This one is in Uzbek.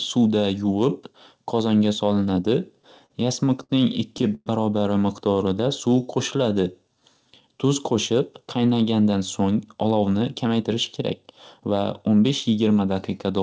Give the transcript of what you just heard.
suvda yuvib qozonga solinadi. Yasmiqning ikki barobari miqdorida suv qo'shiladi tuz qo'shib qaynagandan so'ng olovni kamaytirish kerak va o'n besh yigirma daqiqa